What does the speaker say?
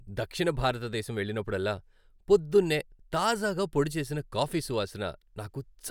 దక్షిణ భారత దేశం వెళ్ళినప్పుడల్లా, పొద్దున్నే తాజాగా పొడిచేసిన కాఫీ సువాసన నాకు